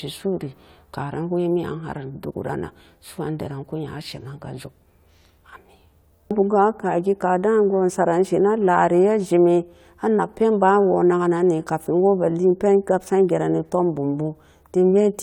su'u ri karan wai mian ma e doko kana ran na su'uandaran ko nya semen ka jum amin. pen boo ga ka gee ka da gon sara kan sen a lari a jemi a nak pen ban a woo leben nan ni ka min woo gabsen jeree nee tom boom bu dem ga'an